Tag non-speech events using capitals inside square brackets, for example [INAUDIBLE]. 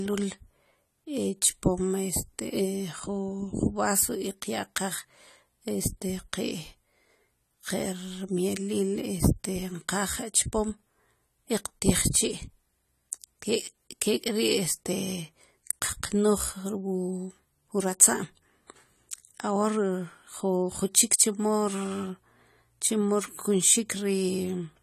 chpom este ju vaso i qyaqaj este ki' ki rmieli'l este kqaj chpom i qtij chi' kek' ri' este qknuj wu ratza'm ahor ju chik chemo [HESITATION] chemo rkunxik ri